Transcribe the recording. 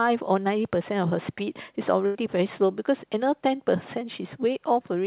or ninety percent of her speed is already very slow because you know ten percent she is way off